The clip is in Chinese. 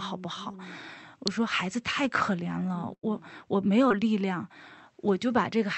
好不好？”我说：“孩子太可怜了，我我没有力量，我就把这个